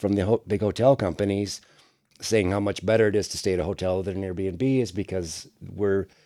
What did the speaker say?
from the ho- big hotel companies saying how much better it is to stay at a hotel than an Airbnb is because we're